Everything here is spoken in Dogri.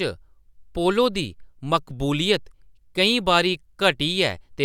च पोलो दी मकबूलियत केईं बारी घटी ऐ ते